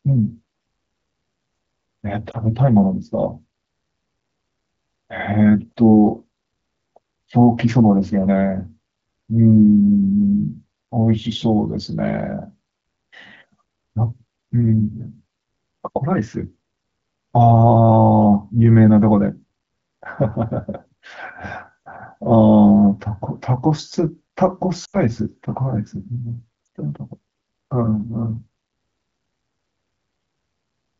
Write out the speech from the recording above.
うん、え、食べたいものですかえーっと、ソーキそばですよね。うん、美味しそうですね。なうん、タコライス。ああ、有名なとこで。ああ、タコ、タコス、タコスライス、タコライス。うんタコうんうん。